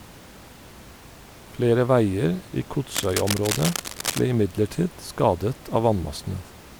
Flere veier i Kotsøyområdet ble imidlertid skadet av vannmassene.